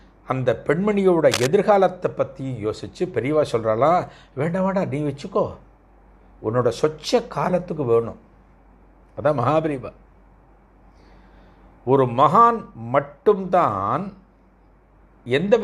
அந்த பெண்மணியோட எதிர்காலத்தை பற்றியும் யோசித்து பெரியவா சொல்கிறாலாம் வேண்டாம் வேண்டாம் நீ வச்சுக்கோ உன்னோட சொச்ச காலத்துக்கு வேணும் அதான் மகாபிரிவா ஒரு மகான் மட்டும்தான் எந்த